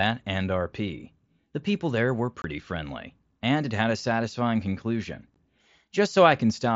and RP. The people there were pretty friendly, and it had a satisfying conclusion. Just so I can stop